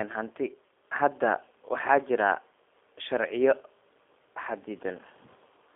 hanti. Hadda waxaa jira sharciyo xaddidan.